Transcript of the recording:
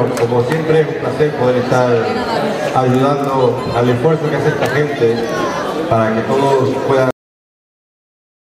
como siempre es un placer poder estar ayudando al esfuerzo que hace esta gente para que todos puedan